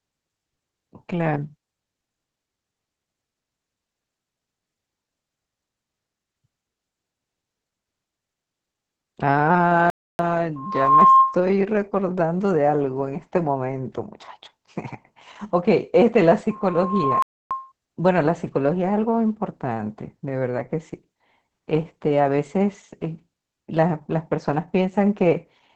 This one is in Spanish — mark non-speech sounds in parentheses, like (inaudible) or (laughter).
claro. Ah, ya me estoy recordando de algo en este momento, muchacho. (laughs) Ok, este, la psicología. Bueno, la psicología es algo importante, de verdad que sí. Este, a veces eh, la- las personas piensan que,